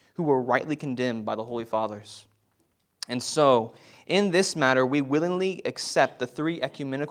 who were rightly condemned by the Holy Fathers. And so, in this matter, we willingly accept the three ecumenical